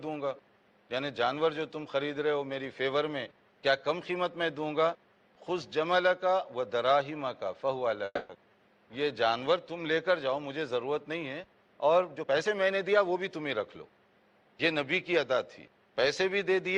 دوں گا یعنی جانور جو تم خرید رہے ہو میری فیور میں کیا کم قیمت میں دوں گا خز جمل کا و دراہیما کا فہو الگ یہ جانور تم لے کر جاؤ مجھے ضرورت نہیں ہے اور جو پیسے میں نے دیا وہ بھی تمہیں رکھ لو یہ نبی کی ادا تھی پیسے بھی دے